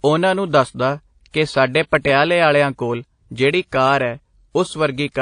ਉਨ੍ਹਾਂ ਨੂੰ ਦੱਸਦਾ ਕਿ ਸਾਡੇ ਪਟਿਆਲੇ ਆਲਿਆਂ ਕੋਲ ਜਿਹੜੀ ਕਾਰ ਐ ਓਸ ਵਰਗੀ